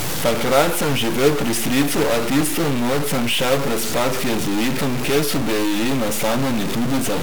Takrat sem živel pri stricu, a tisto noč sem šel prespat k jezuitom, kjer so bili nastanjeni tudi